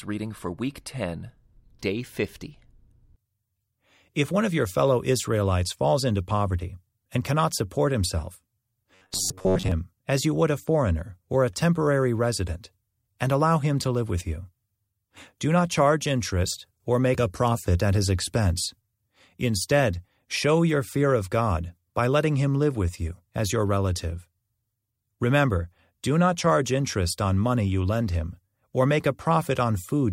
reading for Week 10, Day 50. If one of your fellow Israelites falls into poverty and cannot support himself, support him as you would a foreigner or a temporary resident, and allow him to live with you. Do not charge interest or make a profit at his expense. Instead, show your fear of God by letting him live with you as your relative. Remember, do not charge interest on money you lend him or make a profit on food